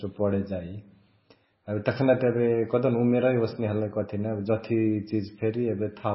पढे जाई । एबे तखना त एबे कहदेउन ना उमेरावै ओसने हलई कथी ना उ जथी चिज फेरी एबे थाह